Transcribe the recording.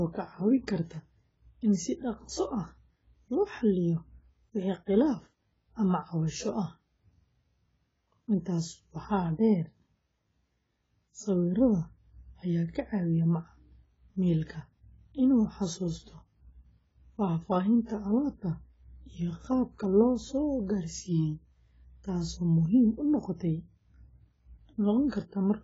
ka caawin karta in si dhakhso ah loo xalliyo wixii khilaaf ama cabasho ah. Intaas waxaa dheer, sawirada ayaa ka caawiya macmiilka inuu xasuusto faahfaahinta alaabta.